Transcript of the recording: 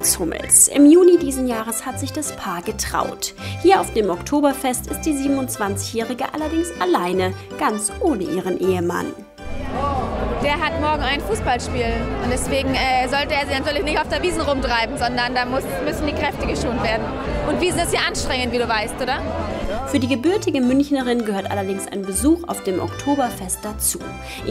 Hummels. Im Juni diesen Jahres hat sich das Paar getraut. Hier auf dem Oktoberfest ist die 27-Jährige allerdings alleine, ganz ohne ihren Ehemann der hat morgen ein Fußballspiel. Und deswegen äh, sollte er sich natürlich nicht auf der Wiese rumtreiben, sondern da muss, müssen die Kräfte geschont werden. Und Wiesen ist ja anstrengend, wie du weißt, oder? Für die gebürtige Münchnerin gehört allerdings ein Besuch auf dem Oktoberfest dazu.